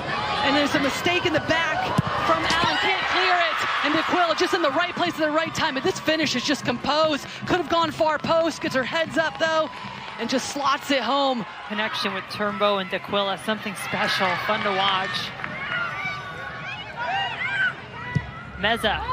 And there's a mistake in the back from Allen. Can't clear it. And McQuill just in the right place at the right time. And this finish is just composed. Could have gone far post. Gets her heads up, though and just slots it home. Connection with Turnbow and D'Aquila, something special, fun to watch. Meza